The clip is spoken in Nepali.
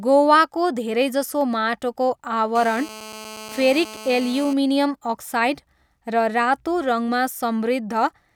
गोवाको धेरैजसो माटोको आवरण फेरिक एल्युमिनियम अक्साइड र रातो रङमा समृद्ध